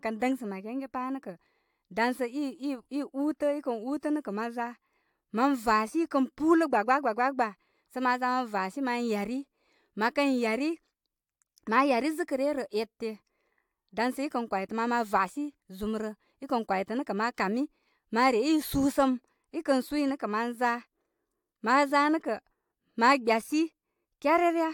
makeŋge sə pa. mə dəŋsə makeŋge, sə pa' nə' kə'. Dan sə i, i, ulə. i kən utə nə kə', ma za mən vasi i kən pulə gbagba gbaa sə ma za ma va si ma yari. Məkən yari. Ma yari zɨkə ryə rəə ete. Dan sə i kən kwaytə ma, mən vasi zumrə. i kən kwaytə nə' kə ma kami. ma re i subarubar səm. i kən suy nə' kə' mə za, ma za nə' kə' ma gbyasi kyarere